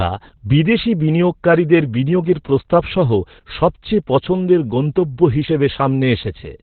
বিদেশী বিনিয়োগকারীদের বিনিয়োগের প্রস্তাব সহ সবচেয়ে পছন্দের গন্তব্য হিসাবে সামনে এসেছে।